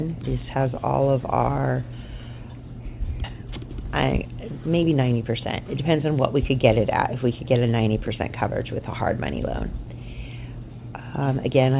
This has all of our maybe 90%. It depends on what we could get it at, if we could get a 90% coverage with a hard money loan. Um, again, I